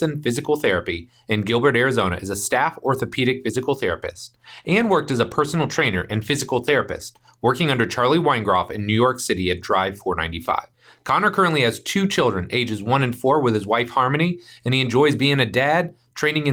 Physical Therapy in Gilbert, Arizona as a staff orthopedic physical therapist and worked as a personal trainer and physical therapist, working under Charlie Weingroff in New York City at Drive 495. Connor currently has two children, ages 1 and 4, with his wife Harmony, and he enjoys being a dad, training in